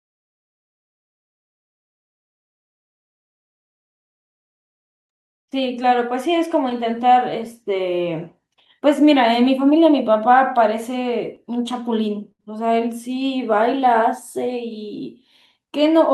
Sí, claro, pues sí, es como intentar, este, pues mira, en mi familia mi papá parece un chapulín, o sea, él sí baila, hace y qué no,